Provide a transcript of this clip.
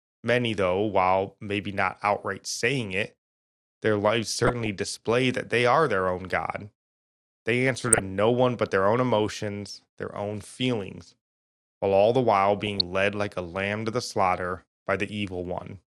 many, though, while maybe not outright saying it, their lives certainly display that they are their own God. They answer to no one but their own emotions, their own feelings, while all the while being led like a lamb to the slaughter by the evil one.